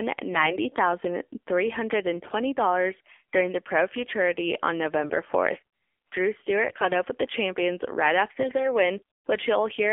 $90,320 during the Pro Futurity on November 4th. Dru Stewart caught up with the champions right after their win, which you'll hear